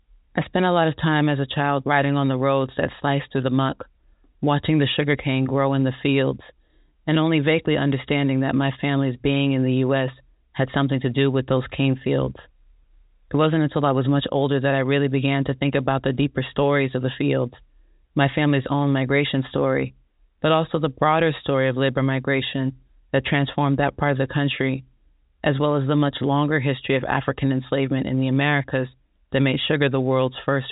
I spent a lot of time as a child riding on the roads that sliced through the muck, watching the sugarcane grow in the fields, and only vaguely understanding that my family's being in the U.S had something to do with those cane fields. It wasn't until I was much older that I really began to think about the deeper stories of the fields, my family's own migration story, but also the broader story of labor migration that transformed that part of the country, as well as the much longer history of African enslavement in the Americas that made sugar the world's first